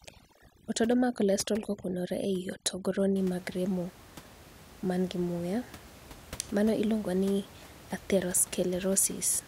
Otodo mag kolestrol kokunore ei hotogoroni mag remo man gi muya, mano iluongo ni 'atherosclerosis.'